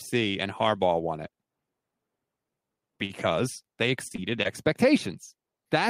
NFC, and Harbaugh won it because they exceeded expectations. That's